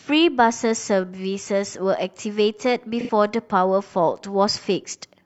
free bus services were activated before the power fault to was fixed